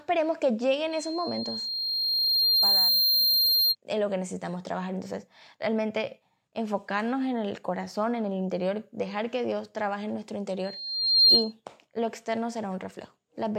esperemos que lleguen esos momentos para darnos cuenta que es lo que necesitamos trabajar. Entonces, realmente enfocarnos en el corazón, en el interior, dejar que Dios trabaje en nuestro interior y lo externo será un reflejo. Las